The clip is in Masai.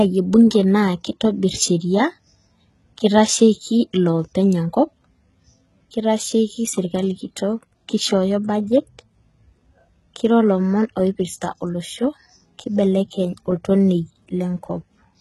ebunke na kitobirr sheria kitasheiki iloopeny enkop kitasheiki sirkali kitok kishooyo budget kiro ilomon oipirta olosho kibelekeny oltonei lenkop.